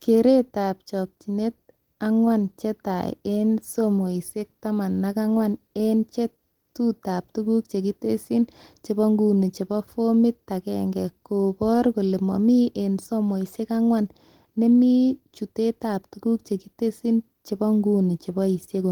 Keretab chochinet ankwan chetai eng somoishek 14 eng chutetab tuguk chekitesyi chebonguni chebo Form 1 koboru kole mamii eng somoishek 4 nemi chutetab tuguk chekitesyii chebonguni cheboishe